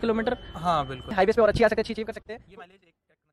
Kilometre हाँ बिल्कुल highway पे और अच्छी आ सकते अच्छी तो अचीव हाँ। तो कर सकते हैं ये माइलेज एक करेक्ट करना चाहूंगा ये नॉन